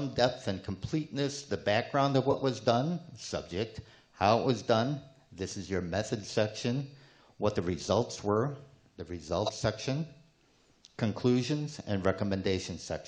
depth and completeness the background of what was done, subject, how it was done, this is your method section, what the results were, the results section, conclusions, and recommendation section.